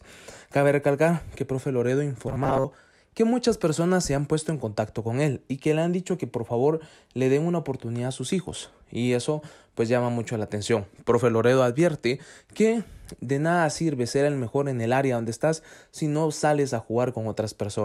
Cabe recalcar que profe Loredo informado que muchas personas se han puesto en contacto con él y que le han dicho que por favor le den una oportunidad a sus hijos. Y eso pues llama mucho la atención. Profe Loredo advierte que de nada sirve ser el mejor en el área donde estás si no sales a jugar con otras personas.